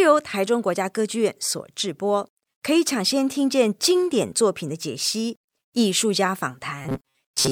由台中国家歌剧院所制播，可以抢先听见经典作品的解析、艺术家访谈